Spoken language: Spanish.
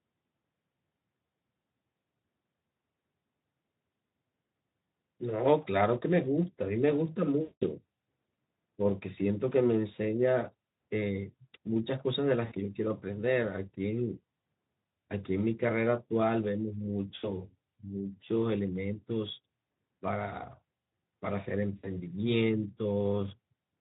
No, claro que me gusta, a mí me gusta mucho. porque siento que me enseña eh, muchas cosas de las que yo quiero aprender. Aquí en, aquí en mi carrera actual vemos mucho, muchos elementos para, para hacer emprendimientos,